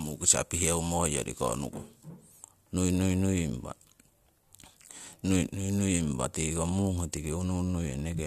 mukumah piheumo hoyoriko nukong. Nui nui nui impa nui nui nui impa tiiko mungo tiki unu unui eneke